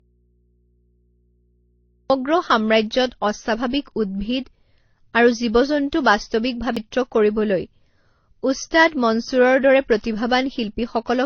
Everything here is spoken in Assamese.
সমগ্ৰ সাম্ৰাজ্যত অস্বাভাৱিক উদ্ভিদ আৰু জীৱ জন্তু বাস্তৱিকভাৱে চিত্ৰ কৰিবলৈ ওস্তাদ মনছুৰৰ দৰে প্ৰতিভাবান শিল্পীসকলক